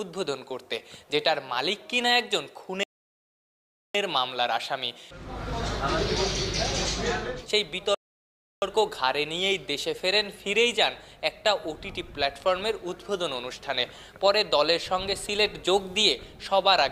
উদ্বোধন করতে যেটার মালিক কিনা একজন খুনের মামলার আসামি সেই বিতর্ক ঘাড়ে নিয়েই দেশে ফেরেন ফিরেই যান একটা ওটিটি প্ল্যাটফর্মের উদ্বোধন অনুষ্ঠানে পরে দলের সঙ্গে সিলেট যোগ দিয়ে সবার